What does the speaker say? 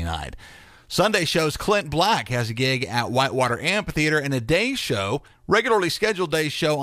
night. Sunday shows Clint Black has a gig at Whitewater Amphitheater and a day show, regularly scheduled day show